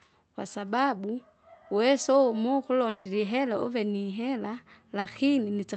kwasababu uwesa uwe mukulondile ihela uve nihela lakini